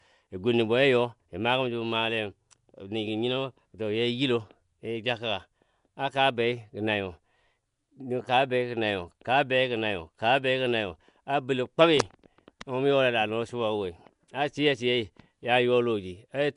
a gunnən bwe a yoi a yaja magəm ju maaleyo ja nigən nyinongɔ gɔ yaji yilɔ ya jə ja kəka, aka bei gə nanyo, ka bei gə nanyo, ka bei gə nanyo, a bəllo kubi nəngɔ mɔ you le a daagɔ nə suwagɔ woi a shiya shiyai ya jə you a lɔji a